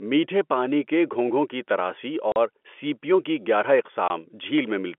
میٹھے پانی کے گھونگھوں کی تراسی اور سیپیوں کی گیارہ اقسام جھیل میں ملتی